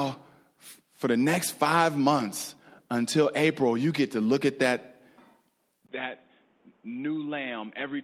for the next five months until April, you get to look at that, that new lamb every time